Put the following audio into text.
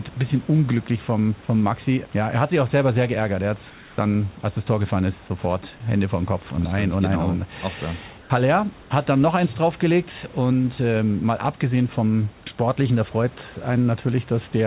Bisschen unglücklich vom, vom Maxi. Ja, er hat sich auch selber sehr geärgert. Er hat dann, als das Tor gefallen ist, sofort Hände vor den Kopf und nein, und oh nein, oh genau. und auch da. Haller hat dann noch eins draufgelegt und ähm, mal abgesehen vom Sportlichen, da freut einen natürlich, dass